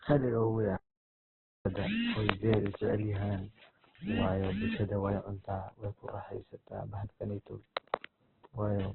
qali u weya bulsada way zeeli u jeclinaan. Waayo bulsada way un taahlo waayo ku raaxaysataa baal kanaytu wayu